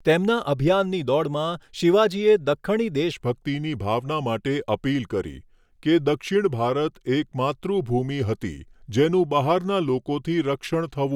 તેમના અભિયાનની દોડમાં, શિવાજીએ દખ્ખણી દેશભક્તિની ભાવના માટે અપીલ કરી, કે દક્ષિણ ભારત એક માતૃભૂમિ હતી જેનું બહારના લોકોથી રક્ષણ થવું